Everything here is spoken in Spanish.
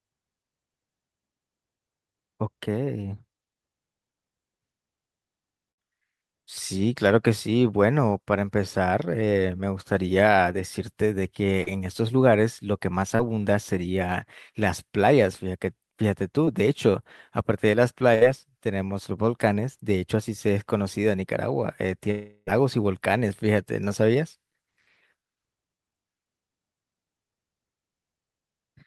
Ok. Sí, claro que sí. Bueno, para empezar, eh, me gustaría decirte de que en estos lugares lo que más abunda sería las playas. Fíjate, fíjate tú, de hecho, aparte de las playas, tenemos los volcanes. De hecho, así se es conocida Nicaragua, eh, tierra lagos y volcanes. Fíjate, ¿no sabías?